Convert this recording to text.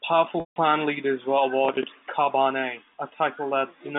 Powerful clan leaders were awarded kabane, a title that